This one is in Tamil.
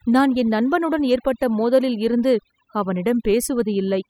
நான் என் நண்பனுடன் ஏற்பட்ட மோதலில் இருந்து அவனிடம் பேசுவது இல்லை